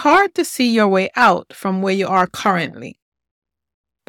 hard to see your way out from where you are currently.